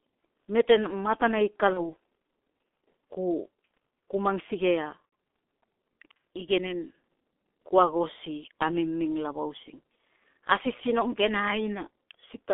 mete matana i kalou ku mang sikei a igenen ku ago si amiming lava using asisinong ke na aina, si